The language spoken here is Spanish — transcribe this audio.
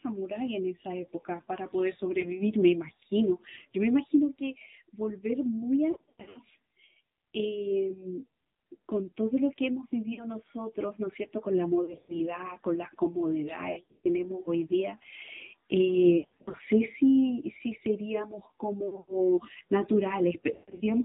samurái en esa época para poder sobrevivir, me imagino. Yo me imagino que volver muy atrás, eh, con todo lo que hemos vivido nosotros, ¿no es cierto?, con la modernidad, con las comodidades que tenemos hoy día, eh, no sé si, si seríamos como naturales, pe- tendríamos